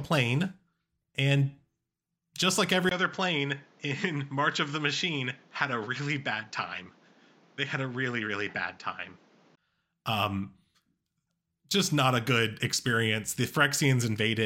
plane and just like every other plane in March of the Machine, had a really bad time. They had a really, really bad time. Um, just not a good experience. The Phyrexians invaded,